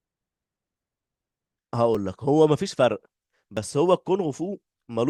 هقول لك هو مفيش فرق بس هو الكونغ فو ملوش